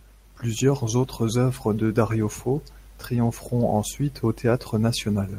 Plusieurs autres œuvres de Dario Fo triompheront ensuite au Théâtre national.